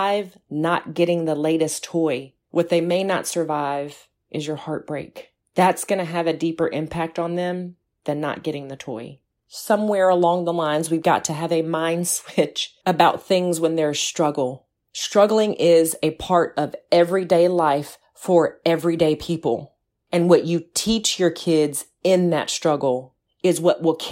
not getting the latest toy. What they may not survive is your heartbreak. That's going to have a deeper impact on them than not getting the toy. Somewhere along the lines, we've got to have a mind switch about things when there's struggle. Struggling is a part of everyday life for everyday people. And what you teach your kids in that struggle is what will